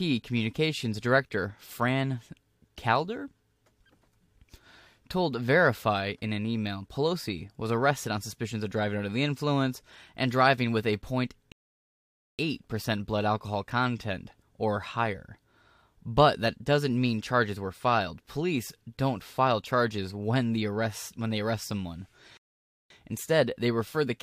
Communications Director Fran Clader told Verify in an email Pelosi was arrested on suspicions of driving under the influence and driving with a 0.8% blood alcohol content or higher. But that doesn't mean charges were filed. Police don't file charges when the arrest when they arrest someone. Instead, they refer the